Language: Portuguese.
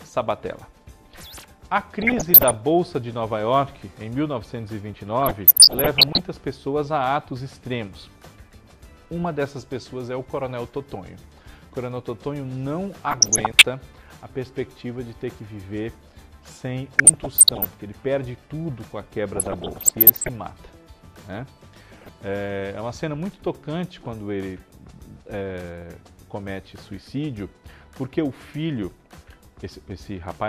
Sabatella. A crise da Bolsa de Nova York em 1929 leva muitas pessoas a atos extremos. Uma dessas pessoas é o Coronel Totonho. O Coronel Totonho não aguenta a perspectiva de ter que viver sem um tostão, porque ele perde tudo com a quebra da bolsa e ele se mata. Né? É, é uma cena muito tocante quando ele é, comete suicídio, porque o filho esse, esse rapaz,